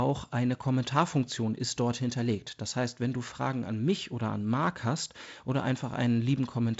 auch eine Kommentarfunktion ist dort hinterlegt. Das heißt, wenn du Fragen an mich oder an Marc hast oder einfach einen lieben Kommentar